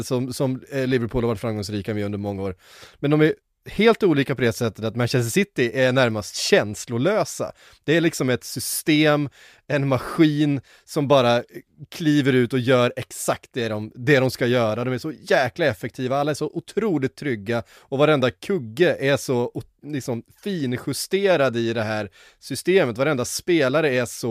som, som eh, Liverpool har varit framgångsrika med under många år. Men de är helt olika på det sättet att Manchester City är närmast känslolösa. Det är liksom ett system, en maskin som bara kliver ut och gör exakt det de, det de ska göra. De är så jäkla effektiva, alla är så otroligt trygga och varenda kugge är så liksom, finjusterad i det här systemet. Varenda spelare är så